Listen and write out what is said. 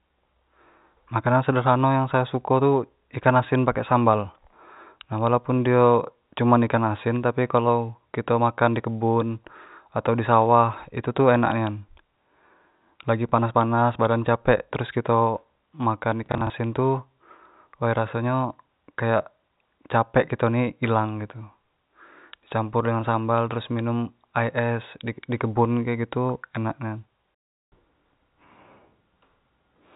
Makanan sederhana yang sayo suko tu ikan asin pake sambal nah walaupun dio cuman ikan asin tapi kalau kito makan di kebun atau di sawah itu tu enak nian, lagi panas-panas badan capek terus kito makan ikan asin tu, woi raso nyo kayak capek kito ni ilang gitu campur dengan sambal terus minum aek es di kebun kek gitu enak nian,